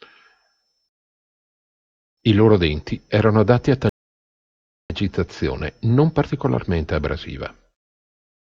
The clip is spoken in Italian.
I loro denti erano adatti a tagliare vegetazione non particolarmente abrasiva.